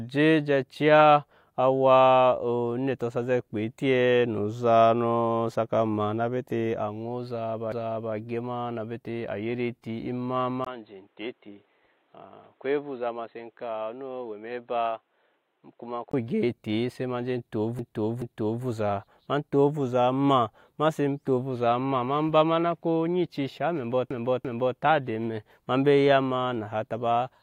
je je ciya awa onetɔ sa zɛ kpa etiɛ no oza no saka ma na bete a ŋai ozaa ba gema na bete a yet eti ema ma je te ete akwai ovuza ma sen kap o no we eme ba kuma oŋke gyɛp eti se ma je too ovuza ma too ovuza maa ma sen too ovuza maa ma ba ma ko eni cii shaŋ amɛ mbɔ ta edet emɛ ma ba ya ma a xnasa taba